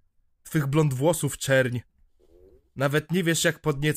twych blond włosów czerń. Nawet nie wiesz, jak podniecasz